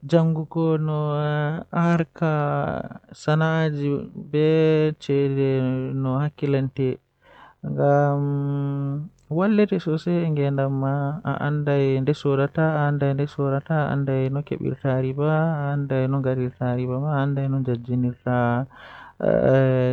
zaane, Kono zaane ko waɗal ɓuri haɓugol e neɗɗo, Sabu art woodani kaɓe njogorde e hakkilagol neɗɗo. Mashinji waawataa ɓe njikkita, Wawanɗe ngoodi e faama ɗi waɗi, Kono ɗuum no waawi heɓde gollal heɓugol e moƴƴi, E njogordi ɗi waɗa ɗi